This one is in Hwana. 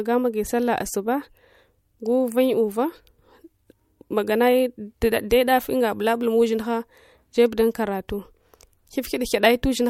maga magi sallah asuba guvnye uva maganay daidaf unga bulabulun ushinha jeb dun karatu ghifghida ghiday ushinha